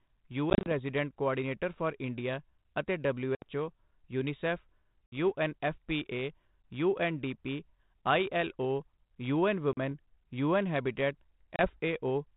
UN resident coordinator for India ਅਤੇ WHO, UNICEF, UNFPA, UNDP, ILO, UN Women, UN Habitat, FAO,